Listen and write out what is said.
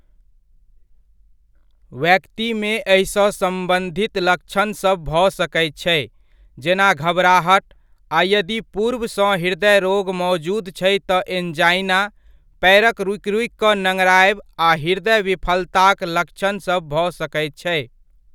व्यक्तिमे एहिसँ सम्बन्धित लक्षणसभ भऽ सकैत छै, जेना घबराहट, आ यदि पूर्व सँ हृदय रोग मौजूद छै तऽ एनजाइना, पएरक रुकि रुकि कऽ नङ्गड़ायब आ हृदय विफलताक लक्षण भऽ सकैत छै।